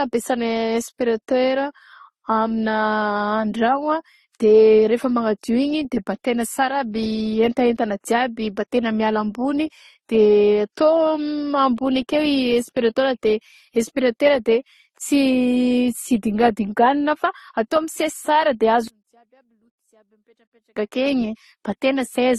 ampesagna aspiratera aminà an-dragno a de rehefa magnadio igny a de bataigna tsara aby entaentagna jiaby batena miala ambony de atao ambony ekeo i inspirateur de inspirateur de tsy tsy digadinganina fa atao misesy sara de azony jiaby aby loto jiaby mipetrapetraka ake igny batena seza